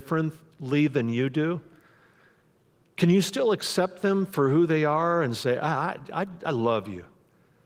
differently than you do, can you still accept them for who they are and say, I, I, I love you?